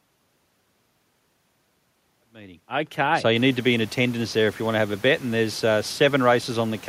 on Cup Day, but it's a non-tab meeting. Okay. So you need to be in attendance there if you want to have a bet. And there's uh, seven races on the